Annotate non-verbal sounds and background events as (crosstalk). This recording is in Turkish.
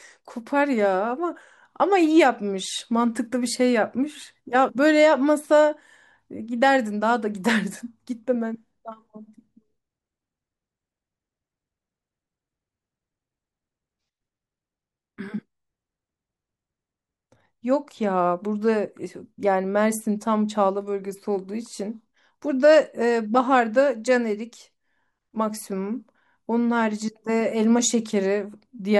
Kopar ya ama ama iyi yapmış. Mantıklı bir şey yapmış. Ya böyle yapmasa e, giderdin daha da giderdin. (laughs) Gitmemen. Yok ya burada e, yani Mersin tam Çağla bölgesi olduğu için burada e, baharda canerik maksimum. Onun haricinde elma şekeri diğer